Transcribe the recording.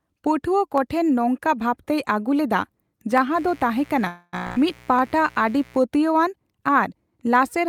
ᱯᱟᱹᱴᱷᱩᱭᱟᱹ ᱠᱚᱴᱷᱮᱱ ᱱᱚᱝᱠᱟ ᱵᱷᱟᱵᱛᱮᱭ ᱟᱜᱩ ᱞᱮᱫᱟ ᱡᱟᱦᱟ ᱫᱚ ᱛᱟᱸᱦᱮ ᱠᱟᱱᱟ ᱢᱤᱫ ᱯᱟᱦᱴᱟ ᱟᱰᱤ ᱯᱟᱹᱛᱭᱟᱹᱣ ᱟᱱ ᱟᱨ ᱞᱟᱥᱮᱨ